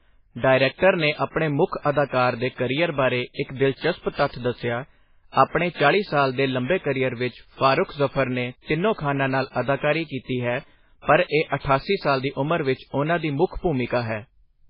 Director ਨੇ ਆਪਣੇ ਮੁੱਖ ਅਦਾਕਾਰ ਦੇ ਕਰੀਅਰ ਬਾਰੇ ਇੱਕ ਦਿਲਚਸਪ ਤੱਥ ਦੱਸਿਆ, ਆਪਣੇ ਚਾਲ੍ਹੀ ਸਾਲ ਦੇ ਲੰਬੇ ਕਰੀਅਰ ਵਿੱਚ ਫਾਰੁਖ ਜਫਰ ਨੇ ਤਿੰਨੋਂ ਖਾਨਾਂ ਨਾਲ ਅਦਾਕਾਰੀ ਕੀਤੀ ਹੈ, ਪਰ ਇਹ ਅਠਾਸੀ ਸਾਲ ਦੀ ਉਮਰ ਵਿੱਚ ਉਨ੍ਹਾਂ ਦੀ ਮੁੱਖ ਭੂਮਿਕਾ ਹੈ।